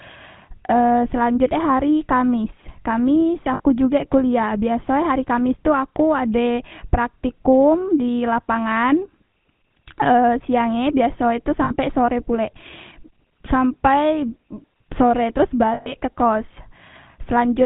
e selanjot e hari kamis kamis aku jugek kuliah biasoe hari kamis tu aku ade praktikum dilapangan e siange biasok e tu sampek sore pulek sampai sore terus balek ke kos selanjot